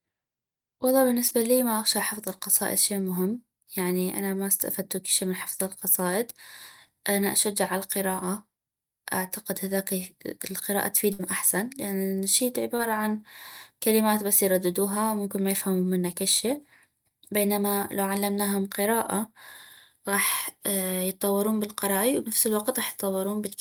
والله بالنسبة لي ما اغشع حفظ القصائد شي مهم يعني انا ما استفدتو كشي من حفظ القصائد انا اشجع عل القراءة اعتقد القراءة تفيدم احسن لان النشيد عبارة عن كلمات بس يرددها ممكن ما يفهمون منا كشي بينما لو علمناهم قراءة غاح يطورون بالقراي وبنفس الوقت غاح تطورون